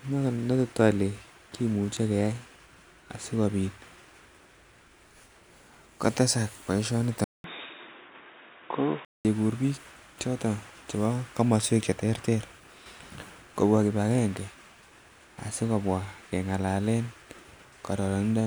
ne tot ole kimuche keyay asikopit kotesak boisioni niton ii ko kegur biik choton chebo komoswek che terter kobwaa kibagenge asi kobwaa kengalalen koronindo